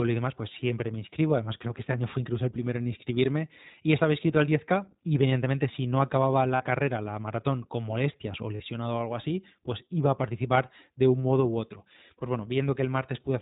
y demás, pues siempre me inscribo. Además, creo que este año fue incluso el primero en inscribirme y estaba inscrito al 10K. Y evidentemente, si no acababa la carrera, la maratón, con molestias o lesionado o algo así, pues iba a participar de un modo u otro. Pues bueno, viendo que el martes pude